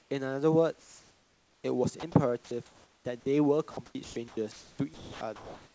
in other words it was imperative that they were complete strangers to each other